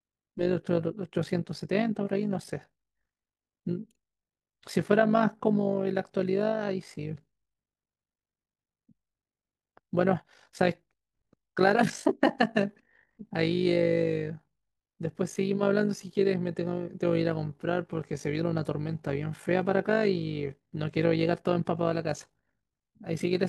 mil ochocientos setenta por ahí, no sé. Mm, Si fuera más como en la actualidad, ahí sí. Bueno, sabes, claro, Ahí eh, después seguimos hablando si quieres, me tengo, tengo que ir a comprar porque se viene una tormenta bien fea para acá y no quiero llegar todo empapado a la casa. Ahí si quieres